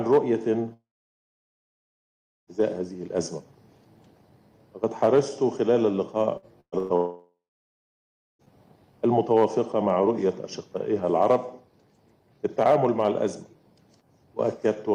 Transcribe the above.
رؤية ازاء هذه الأزمة. لقد حرصت خلال اللقاء على المتوافقة مع رؤية أشقائها العرب في التعامل مع الأزمة وأكدت